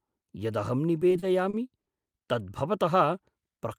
यदहं निवेदयामि तत् भवतः